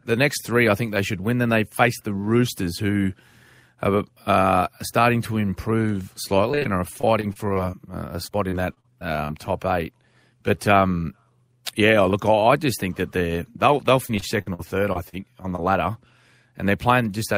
the next three. I think they should win. Then they face the Roosters, who uh, are uh, starting to improve slightly and are fighting for a, a spot in that um, top eight. But um, yeah, look, I just think that they they'll they'll finish second or third, I think, on the ladder, and they're playing just that